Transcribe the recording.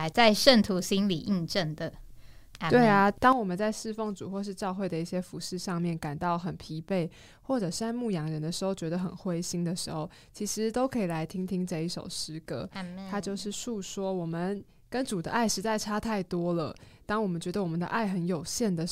在圣徒心里印证的。对啊，当我们在侍奉主或是教会的一些服饰上面感到很疲惫，或者在牧羊人的时候觉得很灰心的时候，其实都可以来听听这一首诗歌。它就是诉说我们跟主的爱实在差太多了。当我们觉得我们的爱很有限的